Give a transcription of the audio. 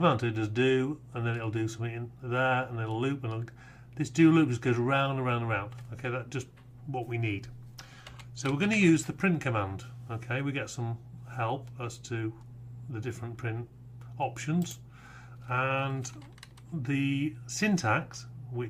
command. So it does do, and then it'll do something there, and then it'll loop, and it'll, this do loop just goes round and round and round. Okay, that's just what we need. So we're going to use the print command. Okay, we get some help as to the different print options, and the syntax, which